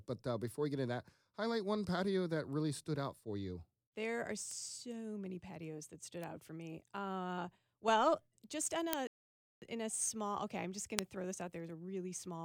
But uh, before we get into that, highlight one patio that really stood out for you. There are so many patios that stood out for me. Uh, well, just in a in a small. Okay, I'm just going to throw this out there as a really small